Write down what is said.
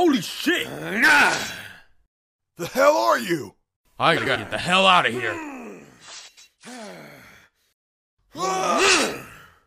Holy shit! Uh, nah. The hell are you? I gotta get the hell out of here.